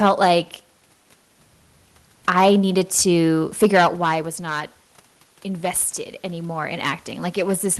felt like I needed to figure out why I was not invested anymore in acting. Like it was this